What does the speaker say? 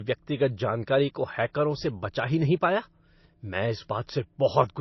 व्यक्तिगत जानकारी को हैकरों से बचा ही नहीं पाया? मैं इस बात से बहुत